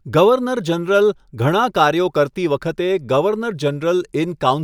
governor general, ઘણા કાર્યો કરતી વખતે, 'ગવર્નર જનરલ ઇન